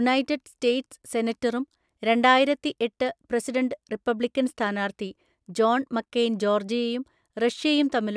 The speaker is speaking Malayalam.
യുണൈറ്റഡ് സ്റ്റേറ്റ്സ് സെനറ്ററും രണ്ടായിരത്തിഎട്ട് പ്രസിഡന്റ് റിപ്പബ്ലിക്കൻ സ്ഥാനാർത്ഥി ജോൺ മക്കെയ്ൻ ജോർജിയയും റഷ്യയും തമ്മിലുള്ള